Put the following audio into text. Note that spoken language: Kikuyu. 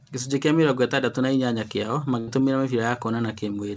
Gĩcunjĩ kĩa mĩrongo ĩtandatũ na inyanya kĩao magĩtũmĩra mĩbira ya kuonana kĩ-mwĩrĩ